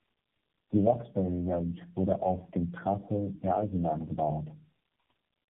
Die Roxbury Road wurde auf dem Trassee der Eisenbahn gebaut.